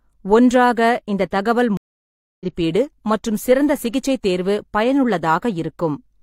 ஒன்றாக, இந்த தகவல் மதிப்பீடு மற்றும் சிறந்த சிகிச்சை தேர்வு பயனுள்ளதாக இருக்கும்.